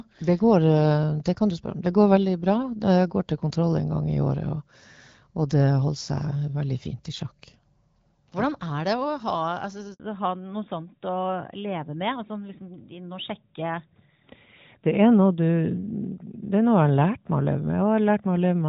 Det går, eh, det kan du spørre om. Det går veldig bra. Det går til kontroll en gang i året, og, og det holder seg veldig fint i sjakk. Hvordan er det å ha, altså, ha noe sånt å leve med, og sånn liksom inn og sjekke det er, noe du, det er noe jeg har lært meg å leve med, og jeg har lært meg å leve med